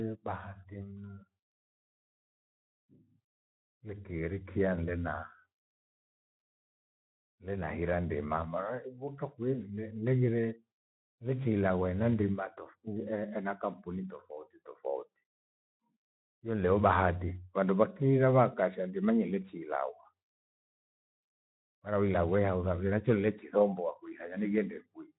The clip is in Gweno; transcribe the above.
bahati mno, nikiirikia ndena, ndena hira ndima mara ehe evuka kwi nighire nichila we na ndima tofu ena kampuni tofauti tofauti. Mi nileho bahati vandu vakiira vakasha ndima nyile chiilawa. Mara wilaghea usafiri nacho lechithomboa kwiha yani ighende kwi